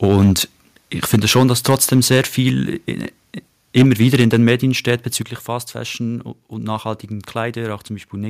Und ich finde schon, dass trotzdem sehr viel immer wieder in den Medien steht bezüglich Fast Fashion und nachhaltigen Kleider, auch zum Beispiel